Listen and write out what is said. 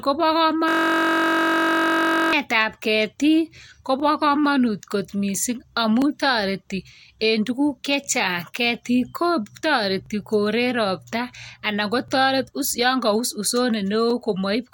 kobo komonut minet ap ketik kobo komonut kot miising' amu toreti en tuguk chechang'. Ketik kotoreti kore ropta anan kotoret us ya ngaus usondet neo komait